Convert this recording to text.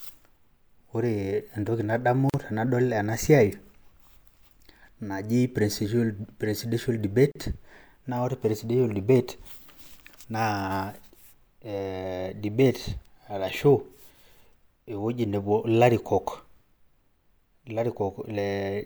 Ore entoki nadamu tenadol ena siai naji Presidiential Debate naa ore Presidential Debate naa aa debate arashu ewueji nepuo ilarikok